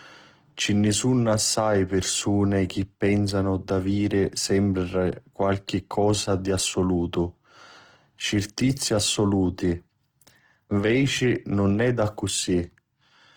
ci ni sunnu assai pirsuni chi pensano d'aviri sempri qualchi cosa di assulutu, cirtizzi assuluti. Nveci nun è d'accussì,